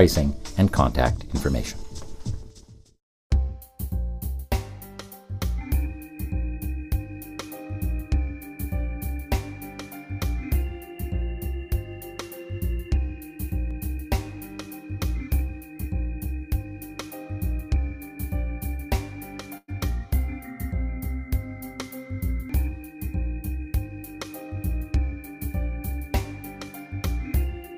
pricing, and contact information.